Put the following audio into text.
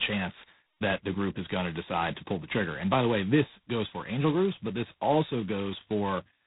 chance that the group is going to decide to pull the trigger. And by the way, this goes for angel groups, but this also goes for,